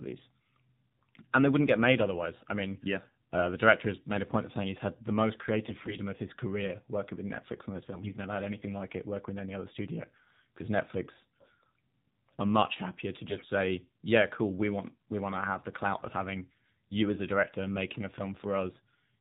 release, and they wouldn't get made otherwise. I mean, yeah. Uh, the director has made a point of saying he's had the most creative freedom of his career working with Netflix on this film. He's never had anything like it working with any other studio because Netflix are much happier to just say, "Yeah, cool. We want we want to have the clout of having you as a director making a film for us.